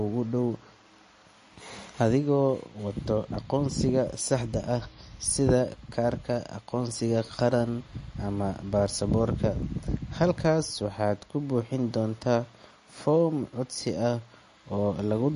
ugu dhow adigoo wata aqoonsigaaga saxda ah sida kaarka aqoonsiga qaran ama baasaboorka. Halkaas waxaad ku buuxin doontaa foom codsi ah oo lagu